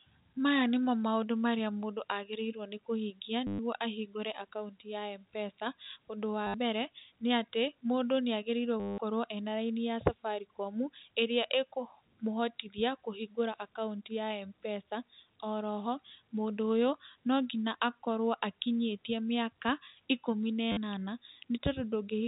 Maya nĩmo maũndũ marĩa mũndũ agĩrĩirũo nĩ kũhingia nĩguo ahingũre akaũnti ya Mpesa. Ũndũ Wa mbere nĩ atĩ mũndũ nĩ agĩrĩirũo gũkorwo ena raini ya Safaricom, ĩrĩa ĩkũmũhotithia kũhingũra akaũnti ya Mpesa, oroho mũndũ ũyũ no nginya akorwo akinyĩtie mĩaka ikũmi na ĩnana nĩ tondũ ndũngĩhingũra